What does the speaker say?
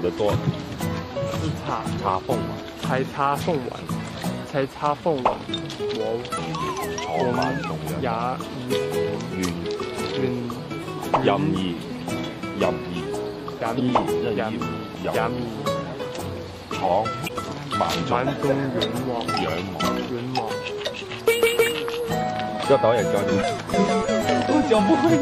万万万叱劈叉，云，叱咤叉，云，叱咤叉，云。我意坐闯荡，任意，任意，任意，任意，任意，闯万丈远望，远望，远望。叫导演教教我，教不会